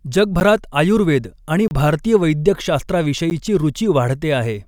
जगभरात आयुर्वेद आणि भारतीय वैद्यकशास्त्राविषयीची रुचि वाढते आहे.